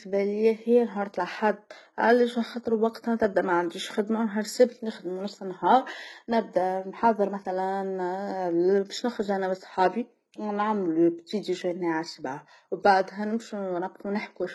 ليا هي نهارت الأحد عال شو نخاطرو بوقتها تبدا معنديش خدمة هالسب نخدم بنص النهار، نبدأ نحظر مثلا باش نخرج أنا وصحابي ونعملوا بتديو شى عناسبة وبعدها نمشو نقصو نحكو